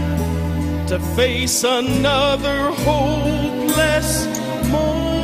to face another hopeless